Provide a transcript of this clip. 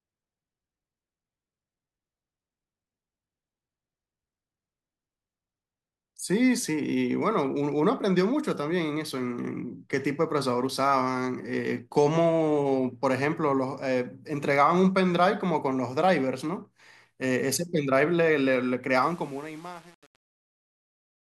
Sí, sí, y bueno, un- uno aprendió mucho también en eso, en, en qué tipo de procesador usaban, eh, cómo, por ejemplo, los, eh, entregaban un pendrive como con los drivers, ¿no? Eh, ese pendrive le, le- le creaban como una imagen de manera que la gente no lo